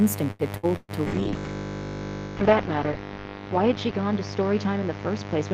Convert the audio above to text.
instinct had told her to leave? For that matter, why had she gone to story time in the first place when